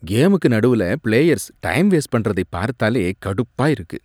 கேமுக்கு நடுவுல players time waste பண்றதைப் பாத்தாலே கடுப்பா இருக்கு.